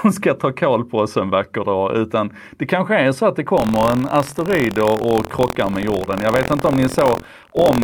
ska ta koll på oss en vacker dag, utan det kanske är så att det kommer en asteroid och, och krockar med jorden. Jag vet inte om ni såg